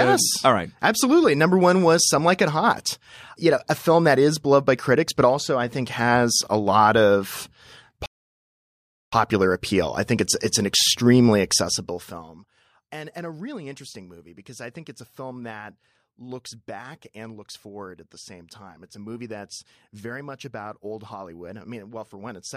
Yes. All right. Absolutely. Number one was Some Like It Hot. You know, a film that is beloved by critics, but also I think has a lot of popular appeal. I think it's it's an extremely accessible film and and a really interesting movie because I think it's a film that looks back and looks forward at the same time. It's a movie that's very much about old Hollywood. I mean, well, for one, it's